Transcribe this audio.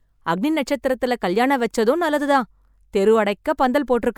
அக்னி நட்சத்திரல கல்யாண வச்சதும் நல்லது தான், தெரு அடைக்க பந்தல் போட்ருக்காங்க,